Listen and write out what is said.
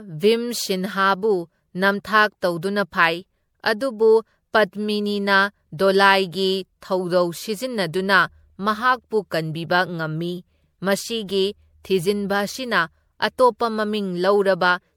ꯚꯤꯝꯁꯤꯟꯍꯥꯕꯨ ꯅꯝꯊꯥꯛ ꯇꯧꯗꯨꯅ ꯐꯥꯏ, ꯑꯗꯨꯕꯨ ꯄꯗꯃꯤꯅꯤꯅ ꯗꯣꯂꯥꯏꯒꯤ ꯊꯧꯗꯧ ꯁꯤꯖꯤꯟꯅꯗꯨꯅ ꯃꯍꯥꯛꯄꯨ ꯀꯟꯕꯤꯕ ꯉꯝꯏ, ꯃꯁꯤꯒꯤ ꯊꯤꯖꯤꯟꯕ ꯑꯁꯤꯗ ꯑꯇꯣꯞꯄ ꯃꯃꯤꯡ ꯂꯧꯔꯕ